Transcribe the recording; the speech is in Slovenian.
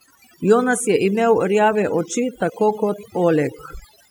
Jonas je imel rjave oči, tako kot Oleg.